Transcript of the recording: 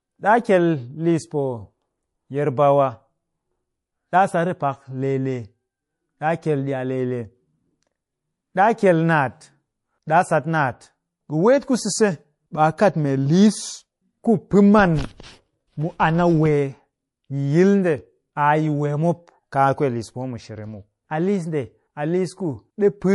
Ɗaa kyel liis poo yarbawa. ɗaa sat rep pak lee lee. ɗaa kyel ɗi a lee lee. ɗaa kyel naat, ɗaa sat naat. ɓe weet ku sise, ɓe a kat mee liis ku pɨ man mu an a wee yi yil nde a yi wee mop kaa kwee liis poo mushere muw. A liis nde a liis ku ɗi pɨ